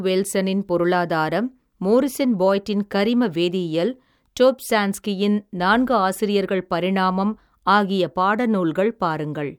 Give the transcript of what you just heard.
சாமுவேல்சனின் பொருளாதாரம் மோரிஸன் பாய்ட்டின் கரிம வேதியியல் தொப்ஸாழான்ஸ்கியின் நான்கு ஆசிரியர்கள் பரிணாமம் ஆகிய பாடநூல்கள் பாருங்கள்.